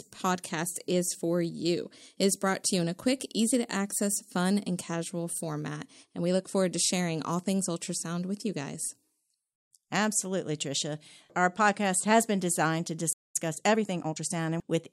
podcast is for you. It is brought to you in a quick, easy to access, fun, and casual format. And we look forward to sharing all things ultrasound with you guys. Absolutely, Trisha. Our podcast has been designed to discuss everything ultrasound, and with